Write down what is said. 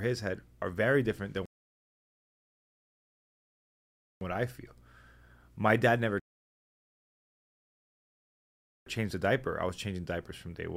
his head are very different than what I feel. My dad never changed a diaper. I was changing diapers from day